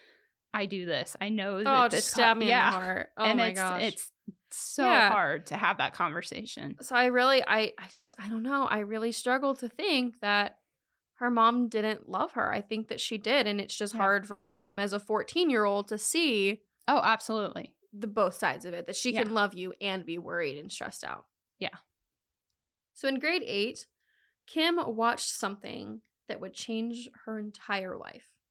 I do this. I know oh, that oh, this stab co- me yeah. in the heart. Oh and my it's, gosh, it's so yeah. hard to have that conversation. So I really I I I don't know. I really struggle to think that her mom didn't love her. I think that she did and it's just yeah. hard for as a 14-year-old to see Oh, absolutely. the both sides of it that she yeah. can love you and be worried and stressed out. Yeah. So in grade 8, Kim watched something that would change her entire life.